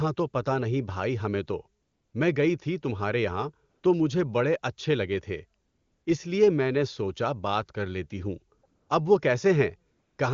تو پتہ نہیں بھاٮٔی ہمیں تو۔ میں گئی تھی تمہارے یہاں تو مجھے بڑے اچھے لگے تھے۔ اِس لیے میں نے سوچا بات کر لیتی ہوں۔ اب وہ کیسے ہیں، کہاں